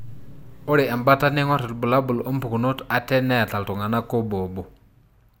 Ore embata neingor ibulabul wompukunot ate neta iltunganak obo obo.